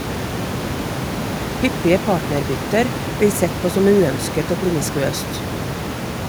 Hyppige partnerbytter blir sett på som uønsket og promiskuøst.